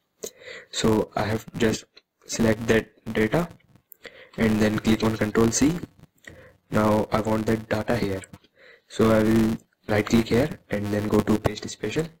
so i have just select that data and then click on control c now i want that data here so i will right click here and then go to paste special